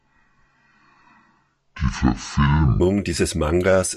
Die Verfilmung dieses Mangas